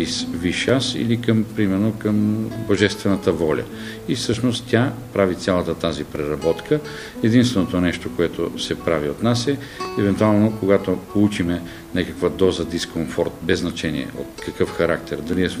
вис, виш аз или към, примерно, към божествената воля. И всъщност тя прави цялата тази преработка. Единственото нещо, което се прави от нас е, евентуално, когато получиме някаква доза дискомфорт, без значение от какъв характер, дали е